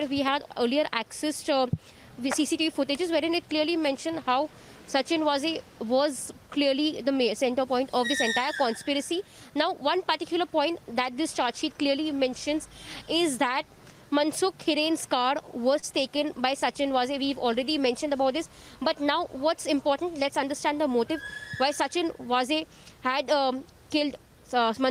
we had earlier accessed uh, CCTV footages, wherein it clearly mentioned how Sachin was was clearly the center point of this entire conspiracy. Now, one particular point that this charge sheet clearly mentions is that Mansukh Hiren's car was taken by Sachin Vaze. We've already mentioned about this. But now what's important, let's understand the motive why Sachin Vaze had um, killed uh,